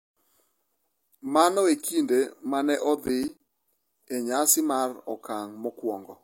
Mano e kinde ma ne odhi e nyasi mar okang’ mokwongo.